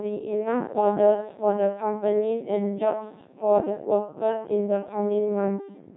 be enough orders for the companies and jobs for the workers in the coming months